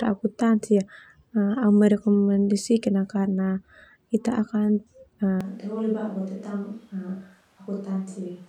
akuntansi au rekomendasikan karna ita akan tanoli bauk tentang akuntansi.